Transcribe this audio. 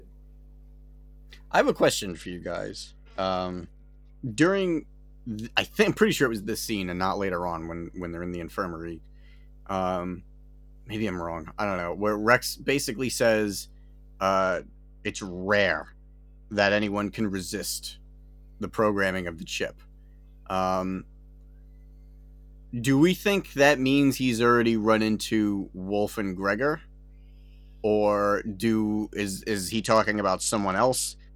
I have a question for you guys um, during I think I'm pretty sure it was this scene and not later on when when they're in the infirmary. Um, maybe I'm wrong. I don't know. Where Rex basically says, uh, it's rare that anyone can resist the programming of the chip. Um, do we think that means he's already run into Wolffe and Gregor? Or do is is he talking about someone else?